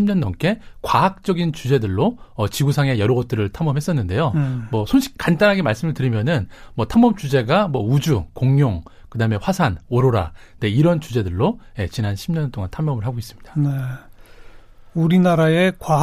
10년 넘게 과학적인 주제들로 어 지구상의 여러 곳들을 탐험했었는데요. 음. 뭐 손쉽 간단하게 말씀을 드리면은 뭐 탐험 주제가 뭐 우주, 공룡, 그다음에 화산, 오로라, 네, 이런 주제들로 예, 지난 10년 동안 탐험을 하고 있습니다. 네. 우리나라의 과학